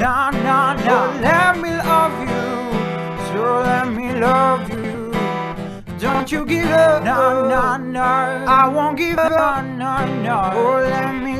nah, nah, nah. Oh, let me love you, so let me love you. Don't you give up, nah, nah, nah. I won't give up, nah, nah, nah. Oh, let me